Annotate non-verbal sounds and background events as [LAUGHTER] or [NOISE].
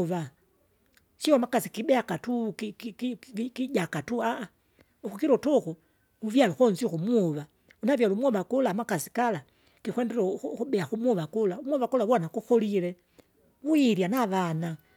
Sio amakasi kibea akatu ki- ki- ki- ki- kija tu [HESITATION] ukikila utuku, uvyala konzie uko umuva, unavyele umoava kula amakasi gala gikwendelea uku- uku- ukubea kumuva kula, umova kula vwana kukolie, wiraya navana